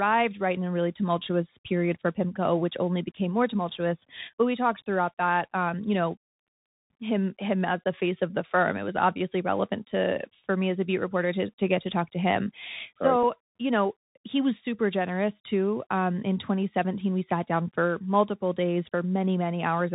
arrived right in a really tumultuous period for PIMCO, which only became more tumultuous. But we talked throughout that, um, you know, him him as the face of the firm. It was obviously relevant to for me as a beat reporter to to get to talk to him. So you know. He was super generous too. Um, in 2017, we sat down for multiple days, for many, many hours